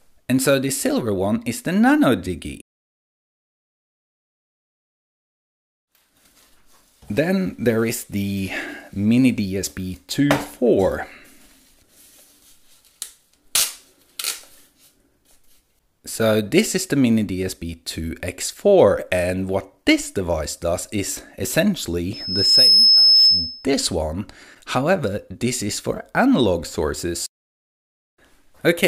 And so the silver one is the Nano Digi, Then there is the Mini DSP 24. So this is the Mini DSP2X4 and what this device does is essentially the same as this one. However, this is for analog sources. Okay